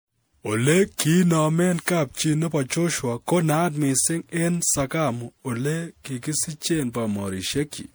Ole kiinomen kapchi nebo Joshua ko naat mising en Sagamu ole kogisichen bomorisiekyik.